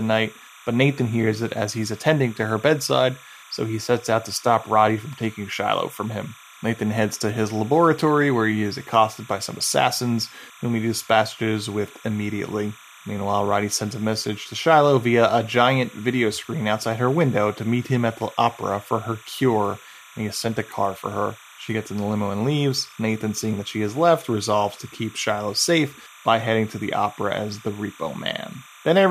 tonight but Nathan hears it as he's attending to her bedside, so he sets out to stop Rotti from taking Shilo from him. Nathan heads to his laboratory where he is accosted by some assassins whom he dispatches with immediately. Meanwhile, Rotti sends a message to Shilo via a giant video screen outside her window to meet him at the opera for her cure, and he has sent a car for her. She gets in the limo and leaves. Nathan, seeing that she has left, resolves to keep Shilo safe by heading to the opera as the repo man. Then